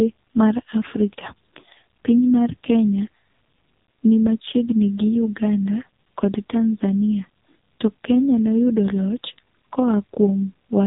mar Africa. Piny mar Kenya ni machiegni gi Uganda kod Tanzania. To Kenya noyudo loch koa kuom